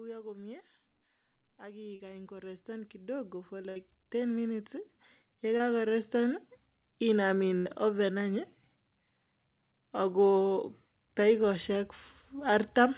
komie, akikany korestan kidogo for like ten minutes ye kakoreten inam inde oven anyon ako dakikoshek artam.